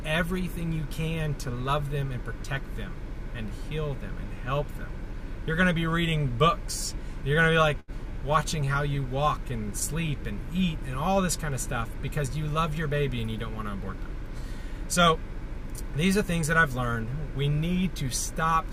everything you can to love them and protect them and heal them and help them. You're going to be reading books. You're going to be like, watching how you walk and sleep and eat and all this kind of stuff because you love your baby and you don't want to abort them. So, these are things that I've learned. We need to stop